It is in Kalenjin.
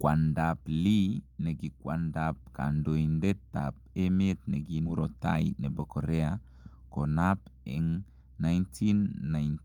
Kwandap Lee, nekikwandap kandoitet ap emet nekindochi murottai nepo korea konap en 1998